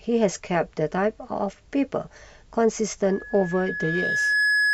he has kept the type of paper consistent over the years